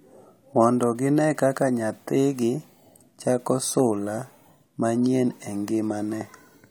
Mondo gine kaka nyathigi chako sula manyien e ngimane.